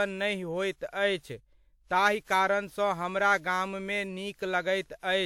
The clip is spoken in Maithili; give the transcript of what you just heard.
नहि होइत अछि, ताहि कारणसँ हमरा गाममे नीक लगैत